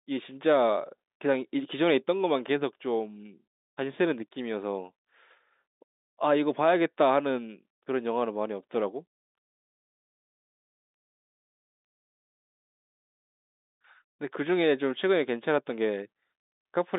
이게 진짜 그냥 이- 기존에 있던 것만 계속 좀 다시 쓰는 느낌이어서 아 이거 봐야겠다 하는 그런 영화는 많이 없더라고. 근데 그중에 좀 최근에 괜찮았던 게 카프리오